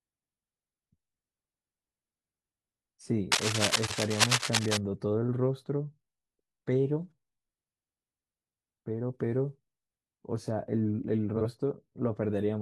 sí, o sea, estaríamos cambiando todo el rostro, pero, pero, pero O sea, el, el rostro lo perderíamos.